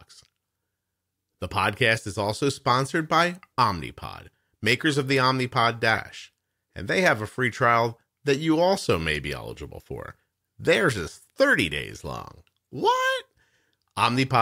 The podcast is also sponsored by Omnipod, makers of the Omnipod Dash, and they have a free trial that you also may be eligible for. Theirs is 30 days long. What?